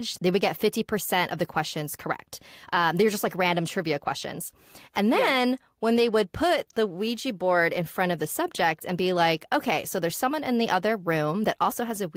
they would get 50% of the questions correct um, they were just like random trivia questions and then yeah. when they would put the ouija board in front of the subject and be like okay so there's someone in the other room that also has a